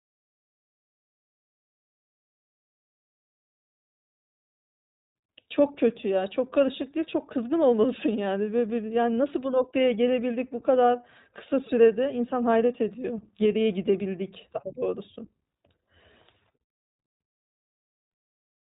Çok kötü ya. Çok karışık değil. Çok kızgın olmalısın yani. Böyle, bir- yani nasıl bu noktaya gelebildik bu kadar kısa sürede? İnsan hayret ediyor. Geriye gidebildik daha doğrusu.